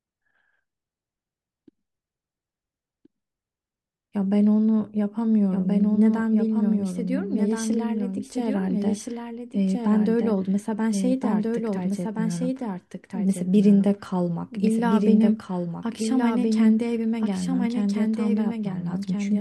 Ya ben onu yapamıyorum. Neden bilmiyorum. İşte diyorum ya yaş ilerledikçe herhalde e, ben de öyle oldu. Mesela ben şeyi de artık tercih etmiyorum. Mesela birinde kalmak. İlla benim akşam hani kendi evime gelmem, kendi